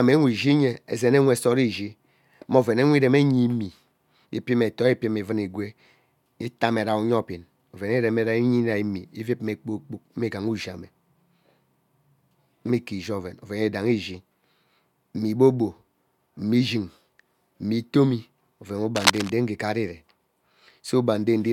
mme nwe ishinye ezenewe sot ishi meovenewe iremenye gee imie ipime etogi ipime ivum igwee itavei nyoobin ovenewen ireme rei imie ivipme kpoor kpok mme ighaha uhsi amme mmie ike ishi oven oven yidai ishi mma ma igbogbo mme ishin mma itomi oven we ugba udede ngee gari ire so ugba udede